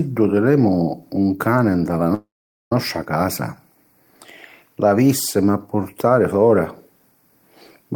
siddu tinemu un cani nta la nostra casa, l'avìssimu a purtari fora